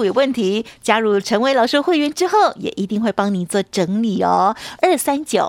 有问题，加入陈伟老师会员之后，也一定会帮你做整理哦。二三九